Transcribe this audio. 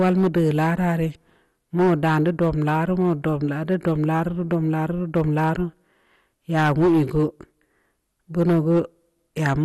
wal mudə lara rə mu dadə dung larə-dung, lorə dung larə dung larə dung larə-dung larə ya wu ii ko bunugue yə